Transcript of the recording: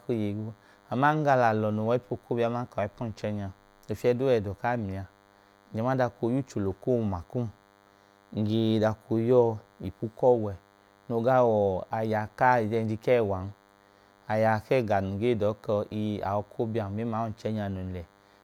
ko yei. Aman ga la lọ no w’aipo’klobia aman kai panchẹnyaa, ofieduu edo k’amia, njama dako y’uchulo koo ma kum, nge dako yọọ ipu k’owe nogaa wọọ aya ka eyẹnji kẹwa aya kẹẹganun gee dọọ kọọ ii a’okobiam memla onchẹnja nun lẹ